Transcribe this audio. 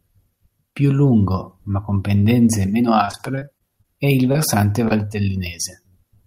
Più lungo, ma con pendenze meno aspre, è il versante valtellinese.